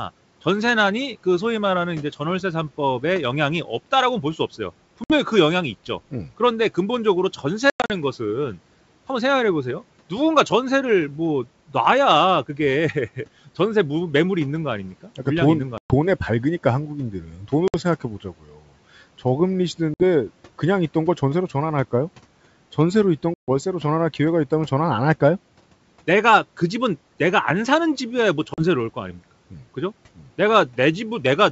전세난이 그 소위 말하는 이제 전월세 3법의 영향이 없다라고는 볼 수 없어요. 분명히 그 영향이 있죠. 음. 그런데 근본적으로 전세라는 것은 한번 생각을 해보세요. 누군가 전세를 뭐 놔야 그게 전세 무, 매물이 있는 거 아닙니까? 그러니까 물량이 돈, 있는 거 돈에 밝으니까 한국인들은 돈으로 생각해 보자고요. 저금리 시대인데 그냥 있던 걸 전세로 전환할까요? 전세로 있던 월세로 전환할 기회가 있다면 전환 안 할까요? 내가 그 집은 내가 안 사는 집이야뭐 전세를 올 거 아닙니까? 음. 그죠? 음. 내가 내 집을 내가